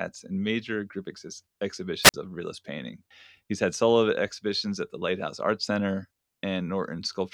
Katz, and major group ex- exhibitions of realist painting. He's had solo exhibitions at the Lighthouse Art Center and Norton Sculpture